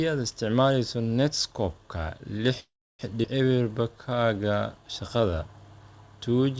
aad isticmaalayso Netscopka lix dibic eber Barkaaga shaqada tuji: